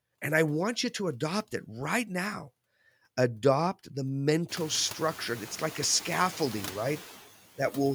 And I want you to adopt it right now. Adopt the mental structure. It's like a scaffolding, right? That will